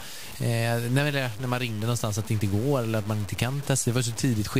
eh, när, man ringde någonstans att det inte går eller att man inte kan testa. Det var så tidigt